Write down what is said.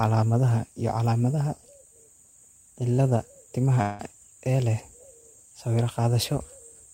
calaamadaha iyo calaamadaha cilladda timaha ee leh sawir-qaadasho